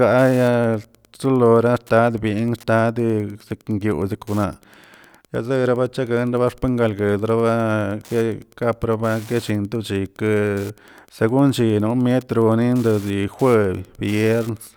guelegaya solo axtabien tade sekonyo skenna adara bachelgax bachelgbyen droa kaprobachibin shikə segunchino netronindo chejuelb vierns